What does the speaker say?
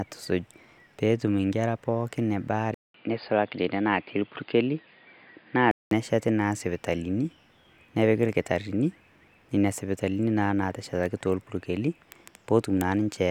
atusuuj pee etum nkerra pookin ebaare neisulaki nenia natii irpukeli, naa teneshetii naa sipitalini napiiki lkitarini nenia sipitalini naa nateshetaki te irpukeli pootum naa ninchee